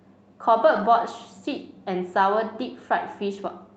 Corbett bought sweet and sour Deep Fried Fish for